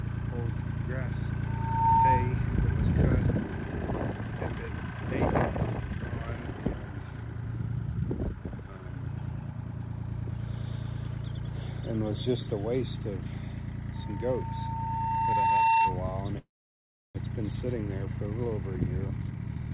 and was just a waste of some goats that I had for a while and it's been sitting there for a little over a year.